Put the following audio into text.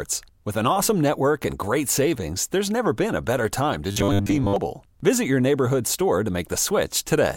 With an awesome network and great savings, there's never been a better time to join T Mobile. Visit your neighborhood store to make the switch today.